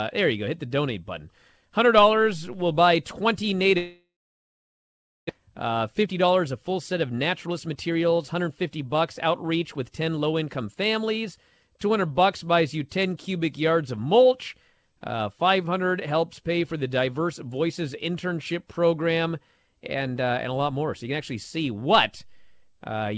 there you go, hit the donate button. $100 will buy 20 native Uh, $50 a full set of naturalist materials. 150 bucks outreach with 10 low income families. 200 bucks buys you 10 cubic yards of mulch. Uh, 500 helps pay for the Diverse Voices internship program and uh, and a lot more. So you can actually see what uh,